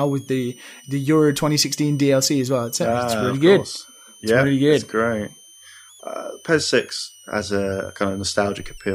with the the Euro 2016 DLC as well. It's, uh, it's pretty ah, good. It's yeah, pretty good. It's great. Uh, PES six has a kind of nostalgic appeal